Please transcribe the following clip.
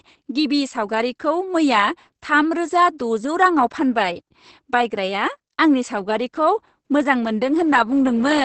गिबि सावगारिखौ मैया थामरोजा द'जौ रांआव फानबाय। बायग्राया आंनि सावगारिखौ मोजां मोन्दों होन्ना बुंदोंमोन।